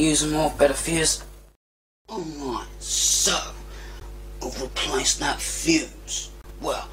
use a more better fuse. Alright, oh, so I've replaced that fuse. Well,